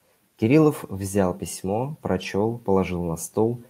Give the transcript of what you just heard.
Кириллов взял письмо, прочел, положил на стол